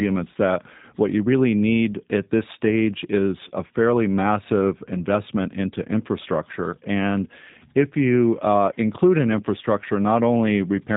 arguments that what you really need at this stage is a fairly massive investment into infrastructure and if you uh, include in infrastructure not only repairing